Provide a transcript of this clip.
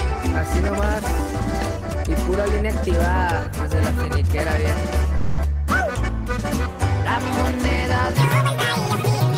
Así nomás. Y pura línea activada desde la finiquera bien. La moneda dio vuelta y yo firme. Aquí